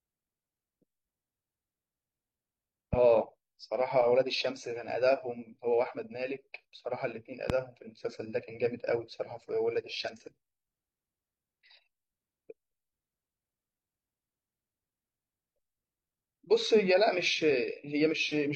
اه صراحه اولاد الشمس كان ادائهم هو واحمد مالك بصراحه الاثنين ادائهم في المسلسل ده كان جامد قوي بصراحه في اولاد الشمس ده. بص هي لا مش هي مش مش